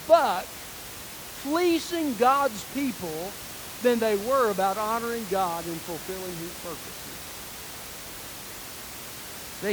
buck, fleecing God's people, than they were about honoring God and fulfilling His purposes. They